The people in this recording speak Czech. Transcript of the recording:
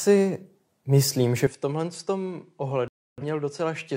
si Myslím, že v tomhle tom ohledu měl docela